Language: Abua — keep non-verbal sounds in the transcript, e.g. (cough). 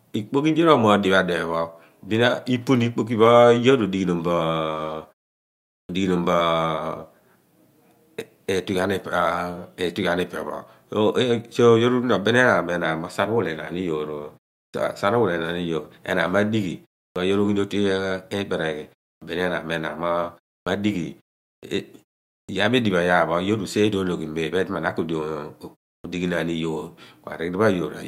ikpoki di yoor omooghdio pho ipini ikpoki pho yoor onighi noom boo oo (hesitation) itughian pho ipe pho so yoor uruni obeni enaan mo saar uwhilenaan iyoor enaan madighi. So yoor uruni oghi otu ibeereghi obeni enaan mo ma dighi (hesitation) iyaar pho edighi bo iyaar pho yoor useere ologhi mo iphen kuidi na k/atue udighinaan iyoor. Arighiri pho a yoor